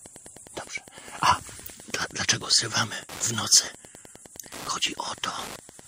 Dobrze. A dla, dlaczego zrywamy w nocy? Chodzi o to,